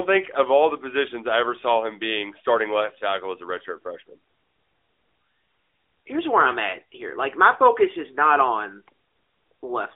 think of all the positions I ever saw him being starting left tackle as a redshirt freshman. Here's where I'm at here. Like, my focus is not on left